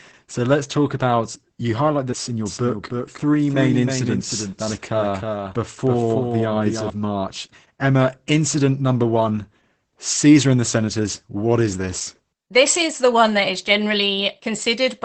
So let's talk about you highlight this in your book three main incidents that occur before the Ides of March. Emma, incident number one Caesar and the senators. What is this? This is the one that is generally considered